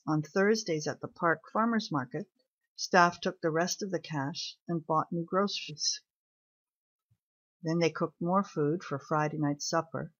On Thursdays at the park farmers market, staff took the rest of the cash and bought new groceries. Then they cooked more food for Friday night supper.